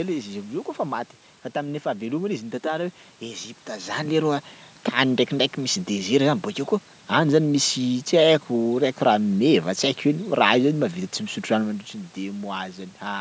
izy am'zao koa fa maty fa tamin'ny favavelomany izy nitantara hoe Ejipta zany leroa tany ndraikindraiky misy desert zany bakeo koa any zany misy tsy haiko raiky rameva tsy haiko ino, raha io zany mahavita tsy misotro rano mandritry ny deux mois zany, ah!